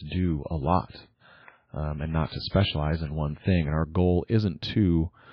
do a lot um, and not to specialize in one thing. And our goal isn't to